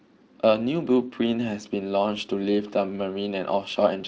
a new blueprint has been launched to lift the marine and offshore